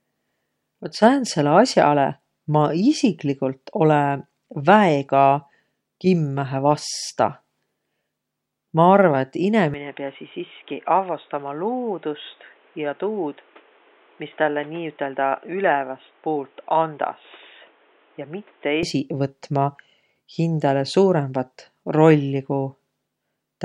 Vat sääntsele as'alõ ma isikligult olõ väega kimmähe vasta. Ma arva, et inemine piäsiq siski avvostama luudust ja tuud, mis tälle niiüteldäq üleväst puult andas ja mitte esiq võtma hindäle suurõmbat rolli, ku